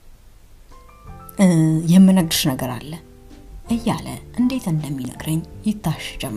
የምነግርሽ ነገር አለ እያለ እንዴት እንደሚነግረኝ ይታሽ